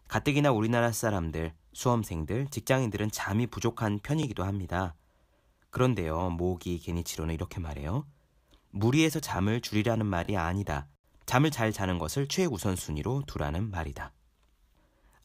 가뜩이나 우리나라 사람들, 수험생들, 직장인들은 잠이 부족한 편이기도 합니다. 그런데요, 모기 게니치로는 이렇게 말해요. 무리해서 잠을 줄이라는 말이 아니다. 잠을 잘 자는 것을 최우선순위로 두라는 말이다.